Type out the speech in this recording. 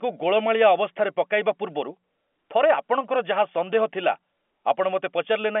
ଗୋଳମାଳିଆ ଅବସ୍ଥାରେ ପକାଇବା ପୂର୍ବରୁ ଥରେ ଆପଣଙ୍କର ଯାହା ସନ୍ଦେହ ଥିଲା ଆପଣ ମୋତେ ପଚାରିଲେ